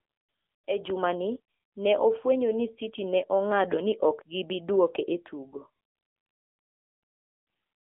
E jumani, ne ofweny ni City ne ong'ado ni ok gibi duoke e tugo.